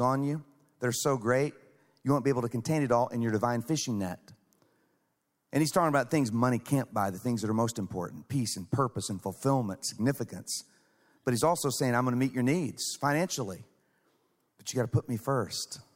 on you. that are so great, you won't be able to contain it all in your divine fishing net. And he's talking about things money can't buy, the things that are most important peace and purpose and fulfillment, significance. But he's also saying, I'm going to meet your needs financially, but you got to put me first.